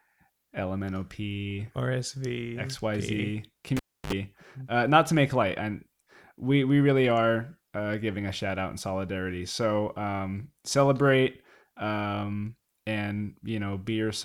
LMNOP, RSV, XYZ community. Mm-hmm. Uh, not to make light, and we we really are uh, giving a shout out and solidarity. So um, celebrate um, and you know be